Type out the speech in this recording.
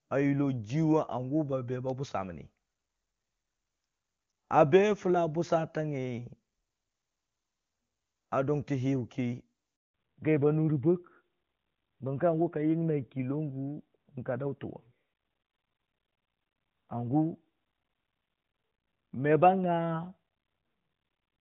a yʊlo jiwa hangʊ ba be ba bʊsa məni a be fʊla bʊsatangngi a dʊgtiyʊ ki, gai ba nʊ rəbbəg bənkə hangʊ ka yənga kɨllo gʊ n'ka do daʊtən wʊna hangʊ me ba nga